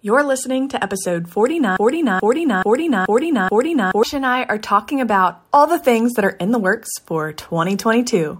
You're listening to episode 49 Natasha and I are talking about all the things that are in the works for 2022.